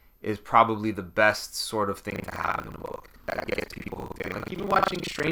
is probably the best sort of thing to have in a book that gets people hooked in like even watching stranger